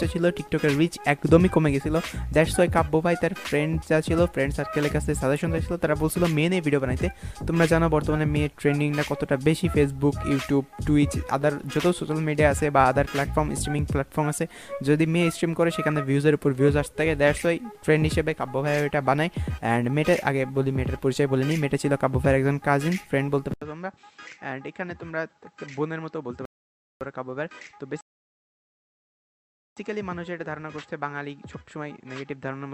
ছিল টিকটকের রিচ একদমই কমে গেছিলো দ্যাটস ওয়াই কাব্য ভাই তার যা ছিল ফ্রেন্ড সার্কেলের কাছে সাজেশন দিয়েছিল তারা বলছিল মেয়ে নিয়ে ভিডিও বানাইতে তোমরা জানো বর্তমানে মেয়ে ট্রেন্ডিংটা কতটা বেশি ফেসবুক ইউটিউব টুইচ আদার যত সোশ্যাল মিডিয়া আছে বা আদার প্ল্যাটফর্ম স্ট্রিমিং প্ল্যাটফর্ম আছে যদি মেয়ে স্ট্রিম করে সেখানে ভিউজের উপর ভিউজ আসতে থাকে দ্যাটস ওয়াই ট্রেন্ড হিসেবে কাব্য ভাই এটা বানায় অ্যান্ড মেয়েটার আগে বলি মেয়েটার পরিচয় বলে আমি মেয়েটা ছিল কাব্যভাইয়ের একজন কাজিন ফ্রেন্ড বলতে পারো তোমরা অ্যান্ড এখানে তোমরা বোনের মতো বলতে পারো কাব্যভাইয়ের তো বেসিক্যালি মানুষ এটা ধারণা করছে বাঙালি সবসময় নেগেটিভ ধারণার